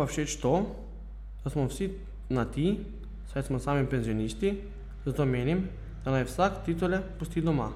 pa všeč to, da smo vsi na ti, saj smo sami penzionisti, zato menim, da naj vsak titule pusti doma.